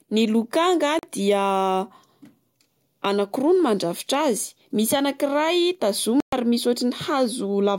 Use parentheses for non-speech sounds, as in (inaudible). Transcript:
Ny lokanga dia (hesitation) anaky roa no mandrafitra azy, misy anak'iray tazomina ary misy otrany hazo